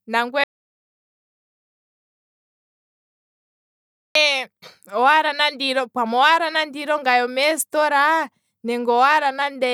nena ne pamwe owaala nande iilonga yomeesitola, nenge pamwe owaala nande